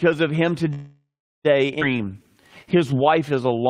because of him today in dream. His wife is